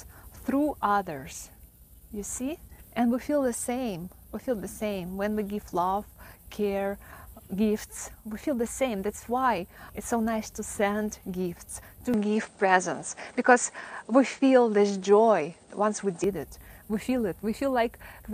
through others. You see? And we feel the same we feel the same. When we give love, care, gifts, we feel the same. That's why it's so nice to send gifts, to give presents, because we feel this joy once we did it. We feel it. We feel like we